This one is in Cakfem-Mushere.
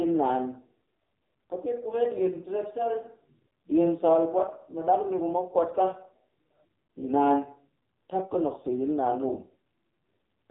yil naan. Ka pɨ kume ɗikin trepsar ɗikin sakal kwat mu ɗak ni ku mop kwat ka yi naan. Tap ka nok soyil naan muw. Ka